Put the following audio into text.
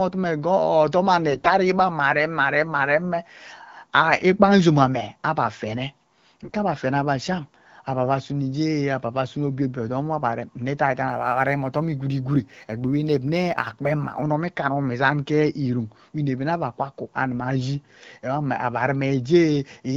odum otombi ano etoari gbame areme aremme arem arem arem ikpan ezomeabe fene, ikabe fene ezom avai sham abe-ve sunejea abebe sunejae obie obie atom gwabe arem mme edaidan abe avah sunne odom egwugwure egbi-we inep-yeh akpemma unom ekan-ne numa ke-irung. Inep-ne afu kwakwu anwuna ashi, ewame avuru me ejie